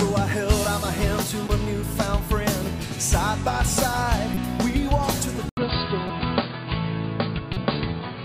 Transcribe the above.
my hand to my newfound friend. Side by side, we walk to the Krystal.